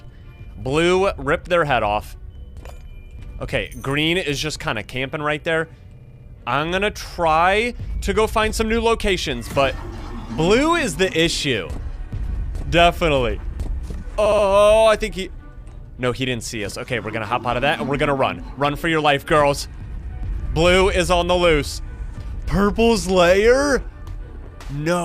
Blue ripped their head off. Okay, green is just kind of camping right there. I'm gonna try to go find some new locations, but blue is the issue. Definitely. Oh, I think he... No, he didn't see us. Okay, we're gonna hop out of that and we're gonna run. Run for your life, girls. Blue is on the loose. Purple's lair? No